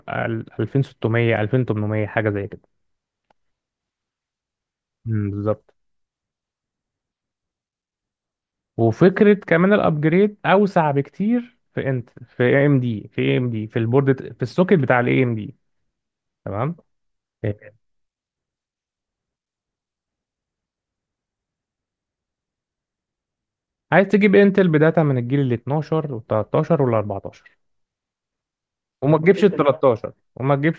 2600 2800 حاجة زي كده مم، بالظبط وفكره كمان الابجريد اوسع بكتير في انت في اي ام دي في اي ام دي في البورد في السوكت بتاع الاي ام دي تمام آه، عايز تجيب انتل بداتا من الجيل ال 12 وال 13 وال 14 وما تجيبش ال 13 وما تجيبش